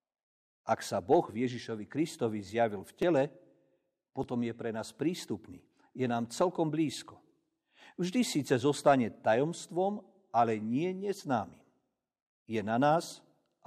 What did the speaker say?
Ak sa Boh Ježišovi Kristovi zjavil v tele, potom je pre nás prístupný, je nám celkom blízko. Vždy síce zostane tajomstvom, ale nie neznámym. Je na nás,